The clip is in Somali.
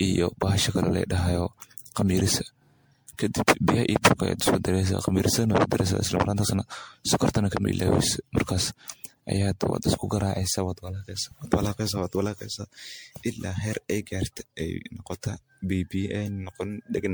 waa la